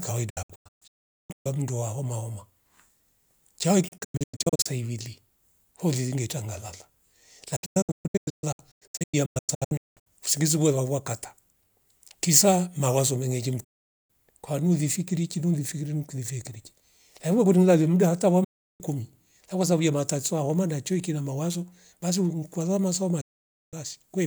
kawaidakwa shaduo rumlo mlewa mndua homa homa chao ikimakera chao saivili huriringita ngavala lakini lala mkute ngelala saidia masanafo usingizi uwe vawuwa kata kisa mawazo mengenji mtweni kwanu lifikirichi nduli mfiriri mkilirivichi huwa kutunza limda hata wa ikumi nawasavia mata swahoma ndachoikira mawazo basi urukwala masoma tibasi